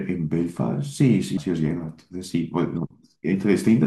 en Belfast, sí, sí sí os llega. Entonces, sí, bueno, entonces está